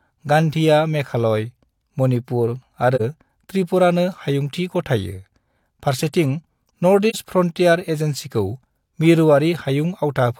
गांधीआ मेघालय, मणिपुर आरो त्रिपुरानो हायुंथि गथायो, फारसेथिं नॉर्थ-ईस्ट फ्रंटियर एजेंसीखौ मिरुआरि हायुं आवथा